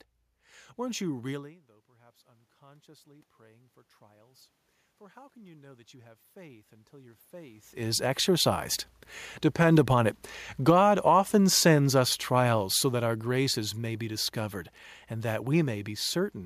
Weren't you really, though perhaps unconsciously, praying for trials? For how can you know that you have faith until your faith is exercised? Depend upon it, God often sends us trials so that our graces may be discovered, and that we may be certain